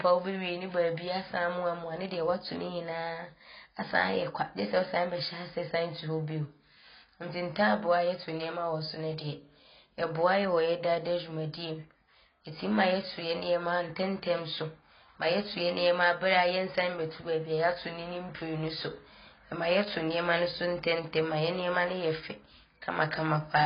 a wobɛwie ne baabi asane amoamoa ne deɛ woato ne nyinaa asane ayɛ kwa gye sɛ wosane bɛhyɛ aseɛ sane to hɔ bio nti ntaabo a yɛto nnoɔma wɔ so ne deɛ, ɔboa yɛ wɔ yɛ daadaa dwumadie mu. Ɔtim ma yɛto yɛ nnoɔma ntɛmntɛm so. Ɔma yɛto yɛ nnoɔma berɛ a yɛnsane mmɛto baabi a yɛato no ne mprenu so. Ɔma yɛto nnoɔma ne so ntɛmntɛm ma yɛ nnoɔma no yɛ fɛ kamakama pa